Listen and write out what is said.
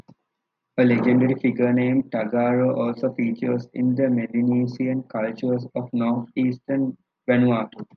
A legendary figure named Tagaro also features in the Melanesian cultures of north-eastern Vanuatu.